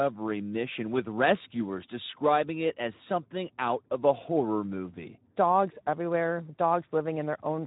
recovery mission, with rescuers describing it as something out of a horror movie. Dogs everywhere, dogs living in their own